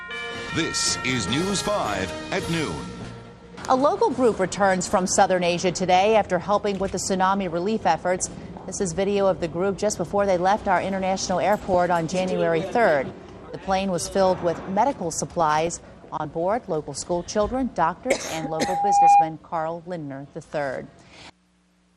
This is News 5 at noon. A local group returns from Southern Asia today after helping with the tsunami relief efforts. This is video of the group just before they left our international airport on January 3rd. The plane was filled with medical supplies. On board, local school children, doctors, and local businessman Carl Lindner III.